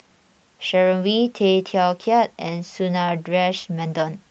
Sharon Wee Tay Teow Kiat and Sundaresh Menon